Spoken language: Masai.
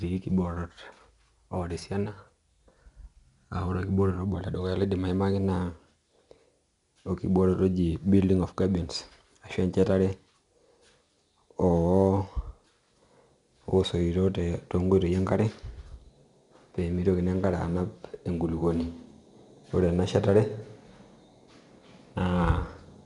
enkare naa esiana; building gabions ashu enjetare oosoito toonkoitoi enkare peemitoki naa enkare aanap enkulukuoni ore ena shetare naa